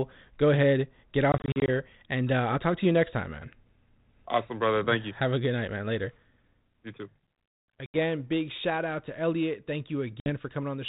Go ahead, get off of here, and uh, I'll talk to you next time, man. Awesome, brother. Thank you. Have a good night, man. Later. You too. Again, big shout out to Eliot. Thank you again for coming on the